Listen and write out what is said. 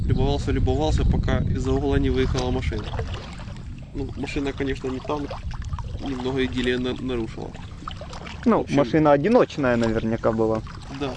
Любовался, любовался, пока из-за угла не выехала машина. Ну, машина, конечно, не танк, немного идиллия нарушила. Ну, общем, машина одиночная наверняка была. Да,